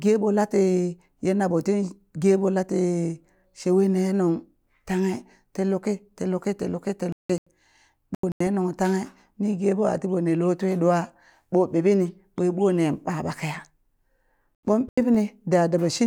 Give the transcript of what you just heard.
geɓo lati ye naɓo tin geɓo lati shewe ne nung tanghe ti luki ti luki ti luki ti nung tanghe nin geɓo a tiɓo ne lotwi ɗwa ɓo ɓiɓini ɓweɓon ne ɓaɓakeya? da daba shini